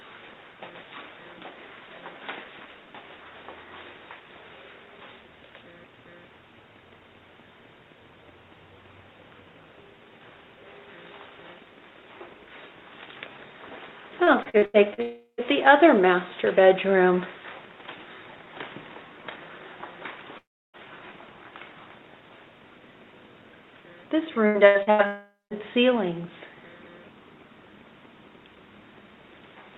let's go take a at the other master bedroom. This room does have ceilings.